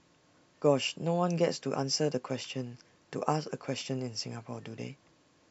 gosh no one gets to answer the question to ask A question in Singapore do they